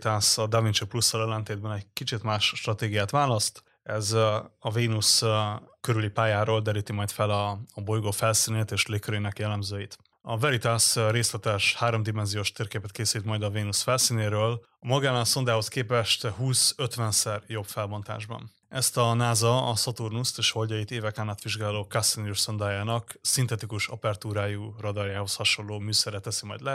Veritas a Da Vinci plus ellentétben egy kicsit más stratégiát választ. Ez a Vénusz körüli pályáról deríti majd fel a, a bolygó felszínét és légkörének jellemzőit. A Veritas részletes háromdimenziós térképet készít majd a Vénusz felszínéről, a magán a szondához képest 20-50-szer jobb felbontásban. Ezt a NASA a Saturnus és holdjait éveken át vizsgáló Cassini szondájának szintetikus apertúrájú radarjához hasonló műszere teszi majd